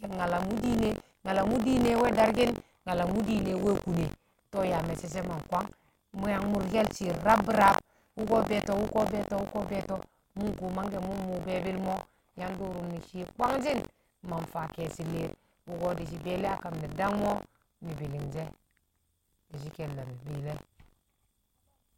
nyalam wṵ diine, nyalam wṵ diine we̱ darki̱n nyalam wṵ diine we̱ kune to yaa mecce she̱ ma nkwang mṵ yang mṵrke̱l shi̱i̱r rab braab wṵko̱ be̱e̱to̱ wṵko̱ be̱e̱to̱ mṵ mkumo mangke mṵ muu be̱e̱bi̱l mo̱ yang dṵṵrṵm ne̱ shiye wangshi̱n ma faa ke̱e̱shi̱ li̱r wṵko̱ di̱shi̱ be̱e̱le̱ akam ne̱ dangme̱ o̱ mi̱ bi̱li̱ng shi̱ e̱ di̱shi̱ ke̱lle̱ me̱ bi̱i̱lle̱